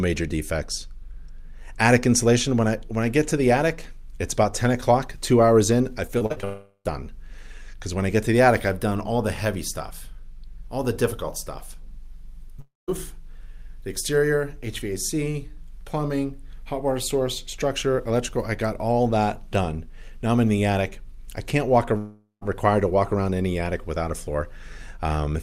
major defects. Attic insulation, when I, when I get to the attic, it's about 10 o'clock, two hours in, I feel like I'm done. Because when I get to the attic, I've done all the heavy stuff, all the difficult stuff. roof, the exterior, HVAC, plumbing, hot water source, structure, electrical. I got all that done. Now I'm in the attic. I can't walk required to walk around any attic without a floor. Um, if